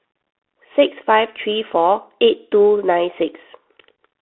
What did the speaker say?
six five three four eight two nine six